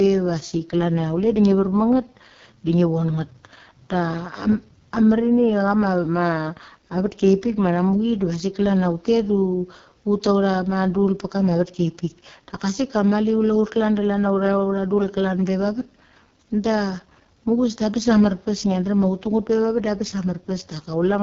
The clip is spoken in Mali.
va sik klan cha chule de ngi ver ma nget, chule de ngi ver ma nget de ngi von nget. Da amarini chama vetki a vek pik ma tha muchi da sik klan cha ut tet da uttu a utha ma dul pakam vetki a vek pik. Daka sik amali chule ut klan pe va vet da muchaves da abes a marpas ngia drena ia ut tu nget pe va vet da bes a marpas da ka chule